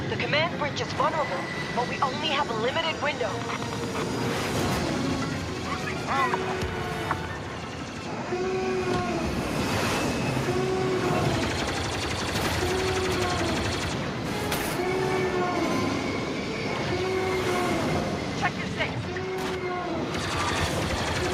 command bridge is vulnerable, but we only have a limited window. Losing power.